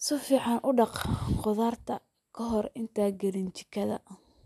Si fiican u dhaq khudaarta ka hor intaadan gelin jikada.